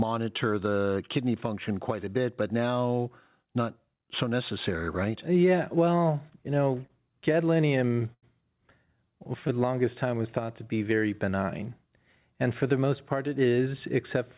monitor the kidney function quite a bit, but now not so necessary, right? Uh, yeah. Well, you know, gadolinium for the longest time was thought to be very benign. And for the most part, it is, except